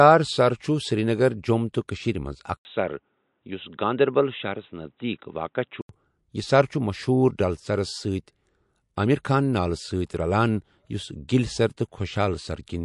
سَر چھُ سِریٖنَگَر، جۆم تہٕ کٔشیٖر مَنٛز اَكھ سَر یُس گانٛدَربَل شہرَس نَذدیٖک، واقع چھُ یہِ سَر چھُ مَشہوٗر ڈَل سَرَس سٟتؠ آمِر خان نالہٕ سٟتؠ رَلان یُس گِلؠ سَر تہٕ خۄشحال سَر کِن